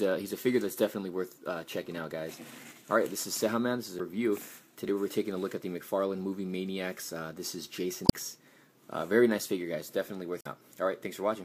a he's a figure that's definitely worth uh, checking out, guys. All right, this is Cejaman. This is review. Today we're taking a look at the McFarlane Movie Maniacs. Uh, this is Jason X. Uh, very nice figure, guys. Definitely worth out. All right, thanks for watching.